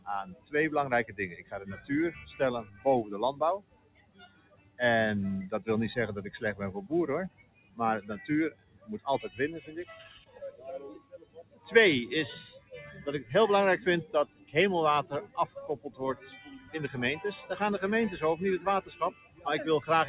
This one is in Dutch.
aan twee belangrijke dingen. Ik ga de natuur stellen boven de landbouw. En dat wil niet zeggen dat ik slecht ben voor boeren hoor. Maar natuur moet altijd winnen, vind ik. Twee is dat ik het heel belangrijk vind dat hemelwater afgekoppeld wordt in de gemeentes. Daar gaan de gemeentes over, niet het waterschap. Maar ik wil graag in contact